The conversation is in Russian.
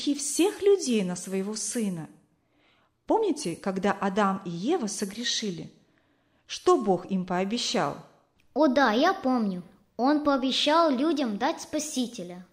всех людей на своего Сына. Помните, когда Адам и Ева согрешили? Что Бог им пообещал? О да, я помню. Он пообещал людям дать Спасителя.